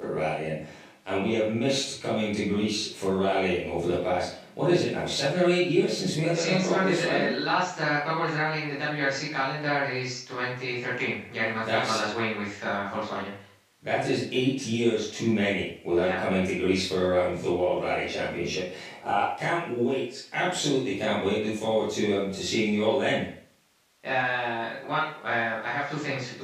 rally, and and we have missed coming to Greece for rallying over the past. What is it now? Seven or eight years since we had the Acropolis 20, rally. Uh, last uh, Acropolis rally in the WRC calendar is 2013. Jari-Matti Latvala's win with uh, Volkswagen. That is eight years too many without yeah. coming to Greece for a round of the World Rally Championship. Uh, can't wait! Absolutely can't wait. Look forward to um, to seeing you all then. Uh, one, uh, I have two things to